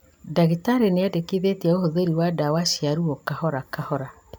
Ndagĩtarĩ nĩendekithĩtie ũhũthĩri wa ndawa cia ruo kahora kahora